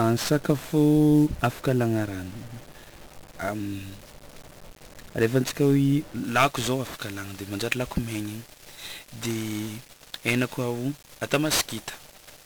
A ny sakafo afaka alàgna rano rehefa antsika ho i- lako zao afaka alàgna de manjary lako maigny de hena koa o atao masikita,